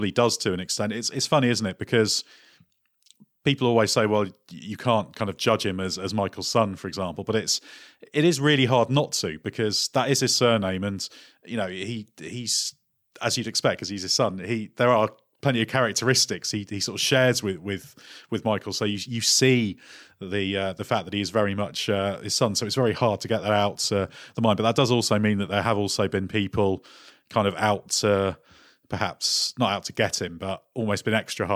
does to an extent. It's it's funny, isn't it? Because people always say, well, you can't kind of judge him as as Michael's son, for example. But it's it is really hard not to because that is his surname, and you know he he's as you'd expect, because he's his son. He there are plenty of characteristics he, he sort of shares with with with Michael. So you you see the uh, the fact that he is very much uh, his son. So it's very hard to get that out uh, the mind. But that does also mean that there have also been people kind of out, uh, perhaps not out to get him, but almost been extra